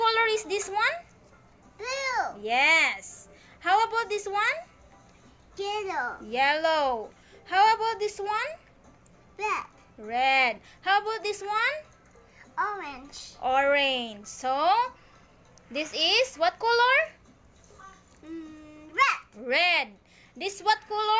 color is this one? Blue. Yes. How about this one? Yellow. Yellow. How about this one? Red. Red. How about this one? Orange. Orange. So, this is what color? Red. This what color?